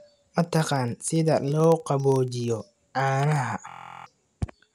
Ma taqaan sida loo qaboojiyo caanaha?